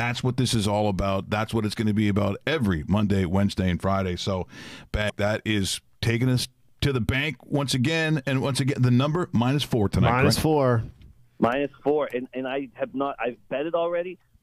That's what this is all about. That's what it's going to be about every Monday, Wednesday, and Friday. So, bag that is taking us to the bank once again, and once again, the number minus four tonight. Minus correct? four. Minus four, and and I have not. I've bet it already,